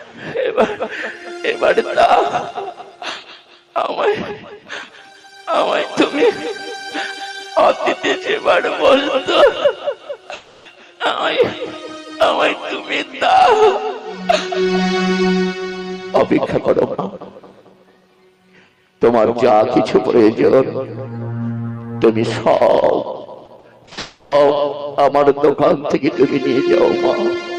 অপেক্ষা করো তোমার যা কিছু প্রয়োজন তুমি সব সব আমার দোকান থেকে তুমি নিয়ে যাও মা